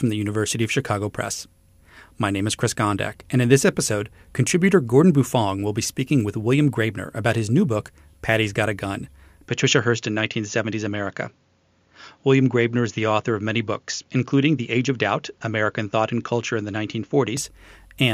from the University of Chicago Press. My name is Chris Gondek, and in this episode, contributor Gordon Buffonge will be speaking with William Graebner about his new book, Patty's Got a Gun Patricia Hearst in 1970s America. William Graebner is the author of many books, including The Age of Doubt American Thought and Culture in the 1940s, and